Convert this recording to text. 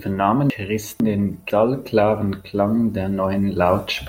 vernahmen den kristallklaren Klang der neuen Lautsprecher.